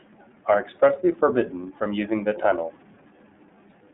are expressly forbidden from using the tunnel.